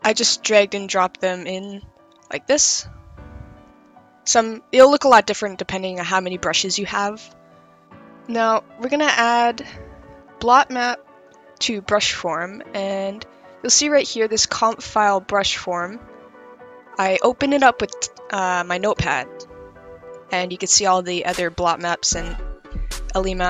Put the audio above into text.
I just dragged and dropped them in like this. Some It'll look a lot different depending on how many brushes you have. Now we're going to add blot map to brush form and you'll see right here this conf file brush form. I open it up with uh, my notepad and you can see all the other blot maps and elemaps